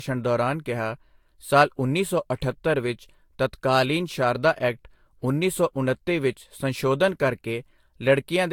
ਭਾਸ਼ਣ ਦੌਰਾਨ ਕਿਹਾ, ਸਾਲ ਉੱਨੀ ਸੌ ਅਠੱਤਰ ਵਿੱਚ ਤਤਕਾਲੀਨ ਸ਼ਾਰਦਾ ਐਕਟ, ਉੱਨੀ ਸੌ ਉਨੱਤੀ ਵਿੱਚ ਸੰਸ਼ੋਧਨ ਕਰਕੇ ਲੜਕੀਆਂ